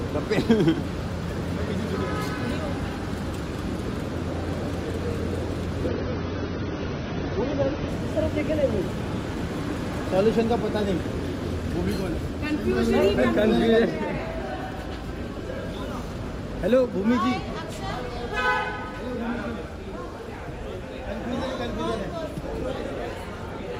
Tapi वही solution का पता नहीं वो भी कौन हेलो भूमि जी